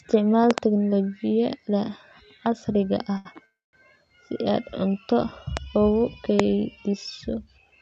Isticmaal tignoolajiyada casriga ah si aad cunto ugu kaydiso